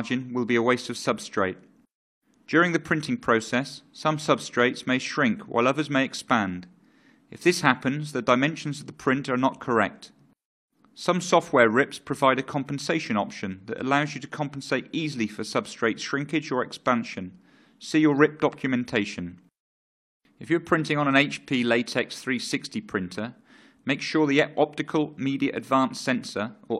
margin will be a waste of substrate. During the printing process, some substrates may shrink while others may expand. If this happens, the dimensions of the print are not correct. Some software RIPs provide a compensation option that allows you to compensate easily for substrate shrinkage or expansion. See your RIP documentation. If you're printing on an HP Latex 360 printer, make sure the Optical Media Advanced Sensor, or